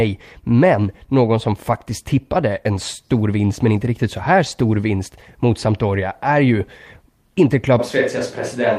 mig. Men någon som faktiskt tippade en stor vinst, men inte riktigt så här stor vinst mot Sampdoria är ju Interclub Svetsias president,